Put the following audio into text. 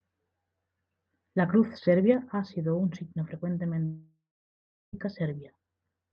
La cruz de Serbia ha sido un signo frecuentemente heráldica serbia.